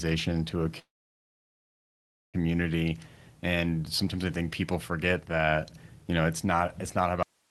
organization, to a community. And sometimes I think people forget that, you know, it's not it's not about